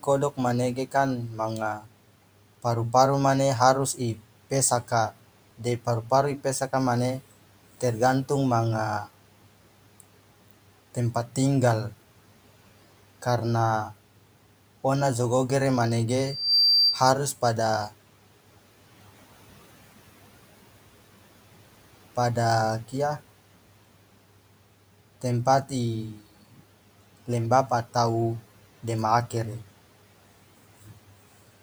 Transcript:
kodok manege kan manga paru paru mane harus ipesaka de paru paru ipesaka mane tergantung manga tempat tinggal karna ona jogogere manege harus pada pada kia tempat ilembab atau dema akere.